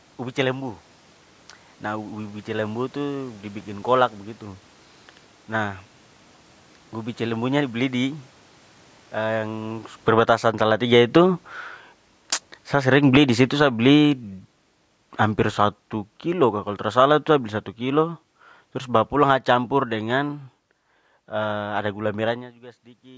ubi cilembu. Nah ubi-ubi cilembu tu dibikin kolak begitu. Nah ubi cilembunya dibeli di yang perbatasan salatiga itu, sa sering beli disitu, sa beli hampir satu kilo ka kalo tra salah tu sa beli satu kilo trus sa bawa pulang campur dengan ada gula merahnya juga sedikit.